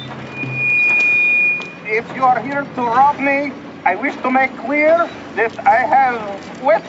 I wish to make clear that I have